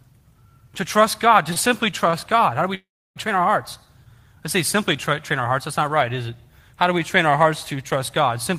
to trust God, to simply trust God. How do we train our hearts? I say simply tra- train our hearts. That's not right, is it? How do we train our hearts to trust God? Simply